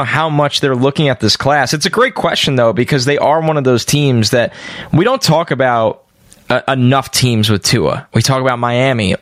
how much they're looking at this class. It's a great question though because they are one of those teams that we don't talk about uh, enough teams with Tua. We talk about Miami